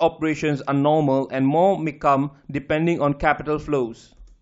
operations are normal and more may come depending on capital flows